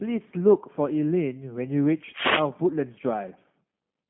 please look for Ellyn when you reach South Woodlands Drive